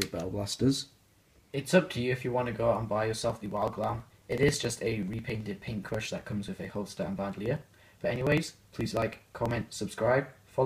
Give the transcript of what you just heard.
Rebelle Blasters. It's up to you if you want to go out and buy yourself the Wild Glam it is just a repainted pink crush that comes with a holster and bandolier. But anyways, please like, comment, subscribe, follow